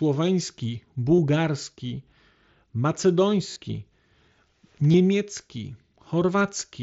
słoweński, bułgarski, macedoński, niemiecki, chorwacki,